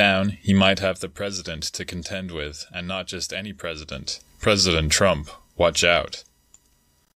down, he might have the president to contend with, and not just any president. President Trump, watch out.